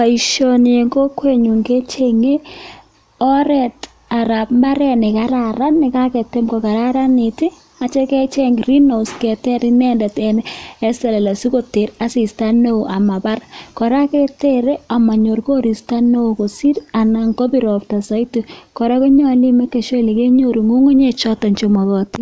Boisioni eng kokwenyu kechenge oret anan imbaaret ne kararan nekaketem kokararanit nityo kecheng green house keter inendet eng selele sikoter asista neo amabar, kora, keterei amanyor koristo neo kosiir anan komapir ropta neo zaidi. Kora konyolu imekan sure kole kenyoru ngungunyek choto chemakatin.